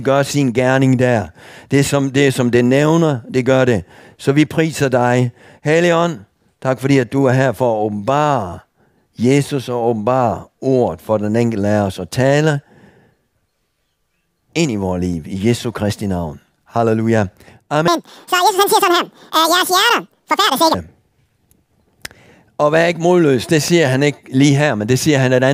gør sin gerning der. Det som, det, som det nævner, det gør det. Så vi priser dig. Helligånd, tak fordi, at du er her for at åbenbare Jesus og åbenbare ordet for den enkelte af os at tale ind i vores liv, i Jesu Kristi navn. Halleluja. Amen. Så Jesus han siger sådan her, jeres hjerter forfærdes ikke. Og vær ikke modløs, det siger han ikke lige her, men det siger han et